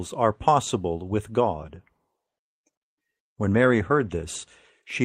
are possible with God. When Mary heard this, she